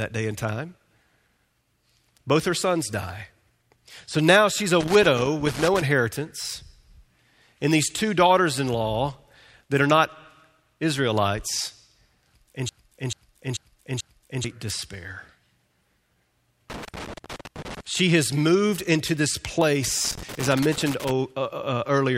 that day and time, both her sons die. So now she's a widow with no inheritance, and these two daughters in law that are not Israelites, and great despair. She has moved into this place, as I mentioned uh, uh, uh, earlier,